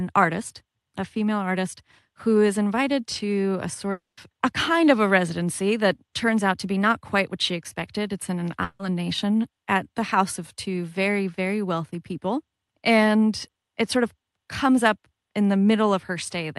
artist, a female artist, who is invited to a sort a kind of a residency that turns out to be not quite what she expected. It's in an island nation at the house of two very, very wealthy people. And it sort of comes up in the middle of her stay